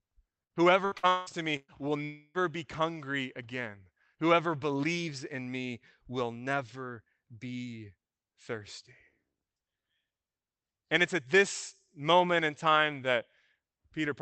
Whoever comes to me will never be hungry again. Whoever believes in me will never be thirsty. And it's at this moment in time that Peter